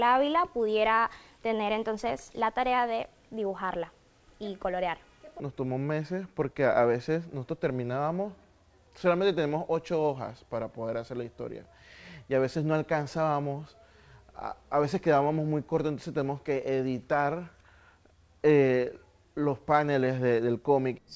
Ávila, pudiera tener entonces la tarea de dibujarla y colorear. Nos tomó meses porque a veces nosotros terminábamos, solamente tenemos ocho hojas para poder hacer la historia y a veces no alcanzábamos, a, a veces quedábamos muy cortos, entonces tenemos que editar eh, los paneles del cómic.